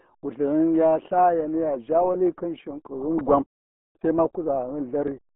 WuLthin gwan ya khya zha wali khin shinkighin gwan sai ma kuʒa ghanghin Lhari